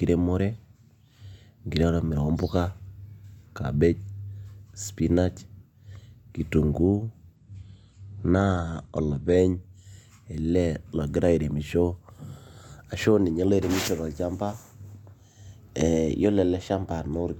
enkiremore, enkiremore oompuka cabbage, spinach, kitunguu naa olopeny ele ogira airemisho arashu aa ninye oiremisho tolchamba, ee yiolo ele shamba naa orkiti